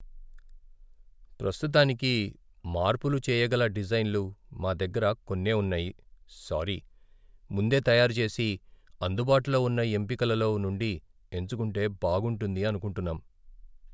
ప్రస్తుతానికి మార్పులు చేయగల డిజైన్లు మా దగ్గర కొన్నే ఉన్నాయి, సారీ. ముందే తయారు చేసి, అందుబాటులో ఉన్న ఎంపికలలో నుండి ఎంచుకుంటే బాగుంటుంది అనుకుంటున్నాం.